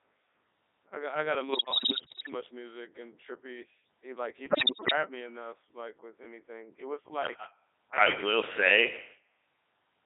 I got, I got to move on. There's too much music and trippy. He like he didn't grab me enough, like with anything. It was like I, I, I will even... say,